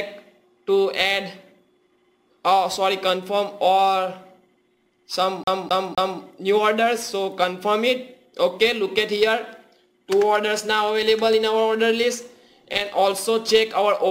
to add oh sorry confirm or some new orders so confirm it okay look at here two orders now available in our order list and also check our